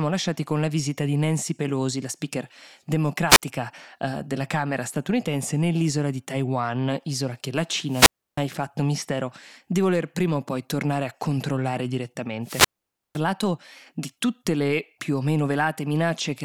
lasciati con la visita di Nancy Pelosi, la speaker democratica eh, della Camera statunitense, nell'isola di Taiwan, isola che la Cina fatto mistero di voler prima o poi tornare a controllare direttamente. parlato di tutte le più o meno velate minacce che